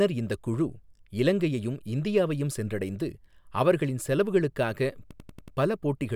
இந்தக் குழு இலங்கையையும் இந்தியாவையும் சென்றடைந்து, அவர்களின் செலவுகளுக்காக பல போட்டிகளில்